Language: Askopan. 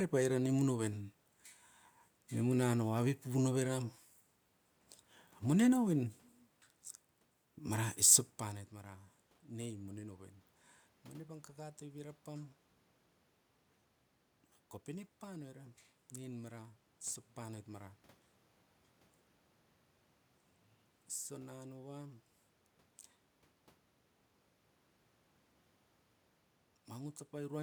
repai re nimu noven. Nimu nanoa avip punoveram, mone noven mara isop panoit mara, ne mone noven. Mone pam kaka toi bira pam kopi nip panoi eram, nin mara isop panoit mara. Ision nanoa, mangu tapai